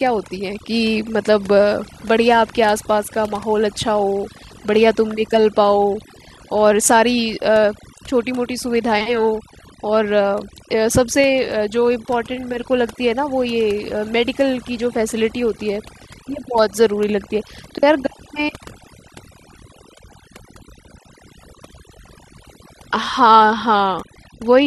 क्या होती हैं कि मतलब अ, बढ़िया आपके आसपास का माहौल अच्छा हो बढ़िया तुम निकल पाओ और सारी छोटी मोटी सुविधाएं हो और अ, अ, सबसे अ, जो इम्पोर्टेंट मेरे को लगती है ना वो ये मेडिकल की जो फैसिलिटी होती है ये बहुत जरूरी लगती है तो यार गाँव में हाँ हाँ वही